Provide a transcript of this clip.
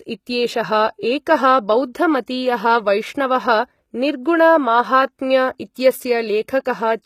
इत्येषः एकः बौद्धमतीयः वैष्णवः निर्गुण माहात्म्य इत्यस्य लेखकः